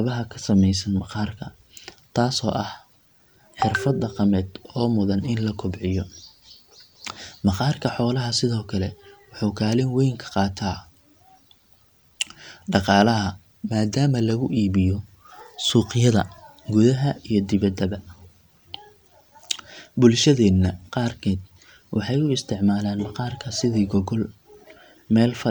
alaabaha ka samaysan maqaarka taasoo ah xirfad dhaqameed oo mudan in la kobciyo. Maqaarka xoolaha sidoo kale wuxuu kaalin weyn ka qaataa dhaqaalaha maadaama lagu iibiyo suuqyada gudaha iyo dibadda. Bulshadeena qaarkeed waxay u isticmaalaan maqaarka sidii gogol, meel